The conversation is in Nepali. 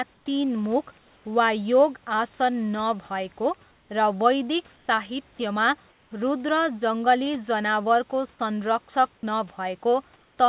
तिन मुख वा योग आसन नभएको र वैदिक साहित्यमा रुद्र जङ्गली जनावरको संरक्षक नभएको